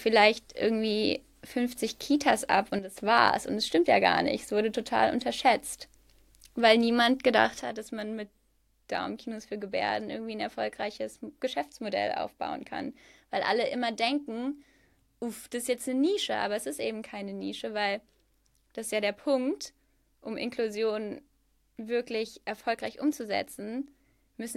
vielleicht irgendwie 50 Kitas ab und das war's. Und es stimmt ja gar nicht. Es wurde total unterschätzt, weil niemand gedacht hat, dass man mit Daumenkinos für Gebärden irgendwie ein erfolgreiches Geschäftsmodell aufbauen kann. Weil alle immer denken, uff, das ist jetzt eine Nische, aber es ist eben keine Nische, weil das ist ja der Punkt, um Inklusion wirklich erfolgreich umzusetzen, müssen